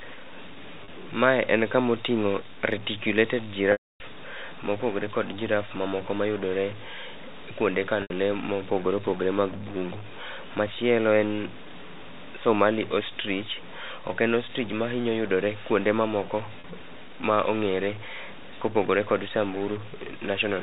Mae en kamoting'o retticulated giraffe mopogore kod [cd]giraffe mamoko mayudore kwonde kano lee mopogore opogore mag bungu. Machielo en Somali Ostrich, ok en ostrich mahinyo yudore kwonde mamoko, ma ong'ere kopogore kod Samburu National